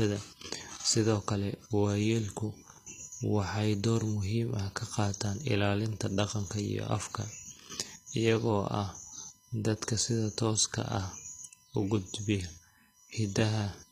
sidokale wayalku waxay door muhiim ka qataan ilalintu dhaqanka iyo afka ayago ah dadka sida tooska ah ugudbi hidaha